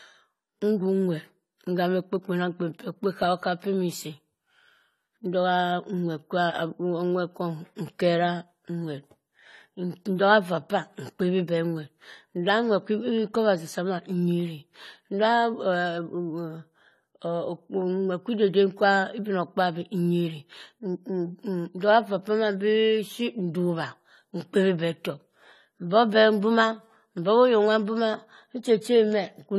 Nhur nwot, nhama ekpo kpenamkpen. ekpo egha bhokap pimin nsii e. Nsogha onwert kwa onwert ghom nkerinwert ndogha vaa pam mkpebhi beh nwert. ndoha nwert sii ikowasi kwaman nyeri. ndowa onwert kwideden kwi ibinok pabi nyeri, andoha vaa pa mamn mishit ntobha mkpebhi beh awert mbobhi beh mbuma. Mbobho oyoknwa mbuma. Ncher oherr. meh nkwu